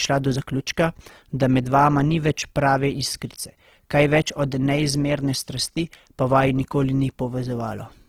prišla do zaključka, da med vama ni več prave iskrice, kaj več od neizmerne strasti pa vaju nikoli ni povezovalo.